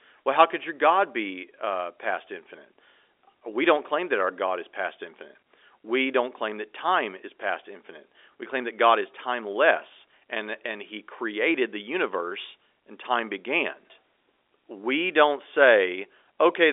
Well, how could your God be uh, past infinite? We don't claim that our God is past infinite. We don't claim that time is past infinite. We claim that God is timeless and, and He created the universe and time began. We don't say, okay,